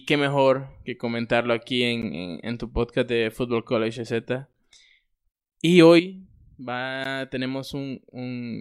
qué mejor que comentarlo aquí en, tu podcast de Fútbol College EZ. Y hoy tenemos un, un,